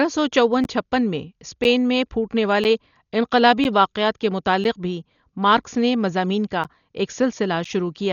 سو چون چھپن میں سپین میں پھو ٹنے والے انقلابی وا قعات کے متعلق بھی مارکس نے مضامین کا ایک سلسلہ شر وع کیا